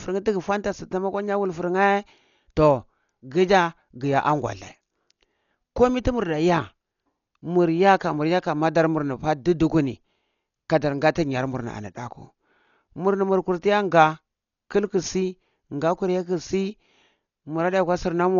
wulfunye tig fonta su tumu kwa wulfurnya to gija giya angwaɗau komi tumur da iya, mur ya ka murya ka madurmurfa ndi dikuni kadar ngati nyarmurni ani ɗaku murni mur kurti yanga ku kisi ngakuye ki si mura de akwa sir nam